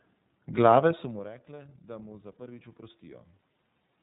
Glave so mu rekle, da mu za prvič oprostijo.